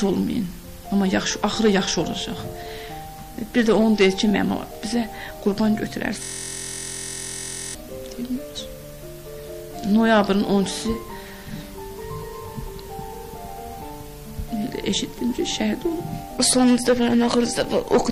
olmayın. Amma yaxşı, axırı yaxşı olacaq. Bir de onu deyir ki, mənim Bize kurban götürersen. Deyilmir. Noyabrın 12-si eşitdim ki, şəhid olub. Sonuncu defa, axırıncı defa.